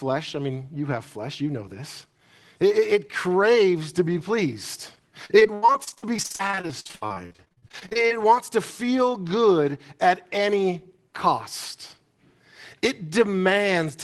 flesh, I mean, you have flesh, you know this, it, it craves to be pleased, it wants to be satisfied. It wants to feel good at any cost. It demands to